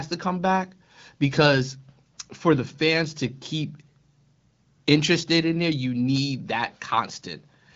to come back because for the fans to keep interested in there, you need that constant.